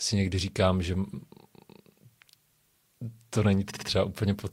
si někdy říkám, že to není třeba úplně